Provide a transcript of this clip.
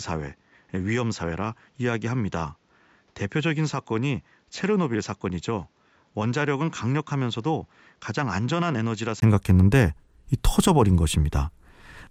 사회, 위험 사회라 이야기합니다. 대표적인 사건이 체르노빌 사건이죠. 원자력은 강력하면서도 가장 안전한 에너지라 생각했는데 이 터져버린 것입니다.